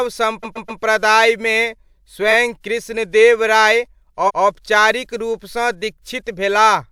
सम्प्रदायमे स्वयं कृष्णदेव राय औपचारिक रूपसँ दीक्षित भेलाह।